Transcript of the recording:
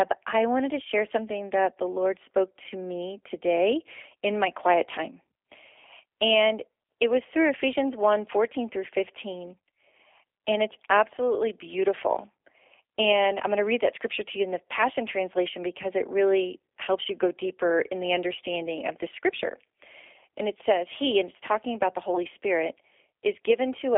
I wanted to share something that the Lord spoke to me today in my quiet time. And it was through Ephesians 1 14 through 15. And it's absolutely beautiful. And I'm going to read that scripture to you in the Passion Translation because it really helps you go deeper in the understanding of the scripture. And it says, He, and it's talking about the Holy Spirit, is given to